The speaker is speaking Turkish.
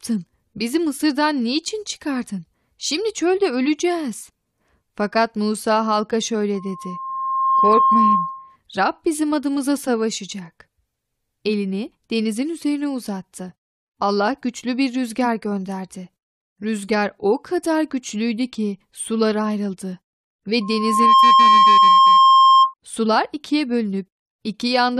Bizi Mısır'dan niçin çıkardın? Şimdi çölde öleceğiz. Fakat Musa halka şöyle dedi. Korkmayın, Rab bizim adımıza savaşacak. Elini denizin üzerine uzattı. Allah güçlü bir rüzgar gönderdi. Rüzgar o kadar güçlüydü ki sular ayrıldı ve denizin tabanı göründü. Sular ikiye bölünüp iki yanda